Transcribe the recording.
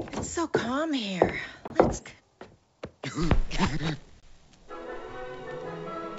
so calm here. Let's music.